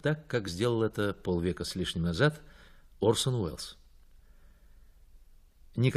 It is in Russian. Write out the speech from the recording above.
так, как сделал это полвека с лишним назад Орсон Уэллс.